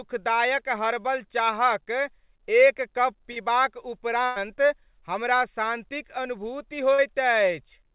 सुखदायक हर्बल चाहक एक कप पीबाक उपरान्त हमरा शान्तिक अनुभूति होएत अछि।